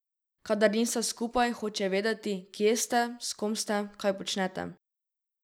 Kadar nista skupaj, hoče vedeti, kje ste, s kom ste, kaj počnete.